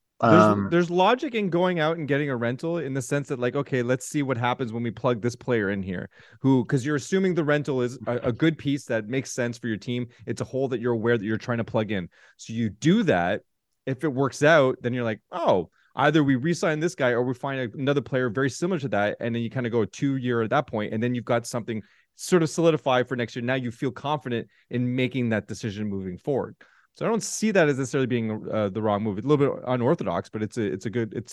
um, there's, there's logic in going out and getting a rental in the sense that like okay let's see what happens when we plug this player in here who because you're assuming the rental is a, a, good piece that makes sense for your team it's a hole that you're aware that you're trying to plug in so you do that if it works out then you're like oh either we resign this guy or we find another player very similar to that and then you kind of go two year at that point and then you've got something sort of solidified for next year now you feel confident in making that decision moving forward so I don't see that as necessarily being uh, the wrong move. It's a little bit unorthodox, but it's a it's a good it's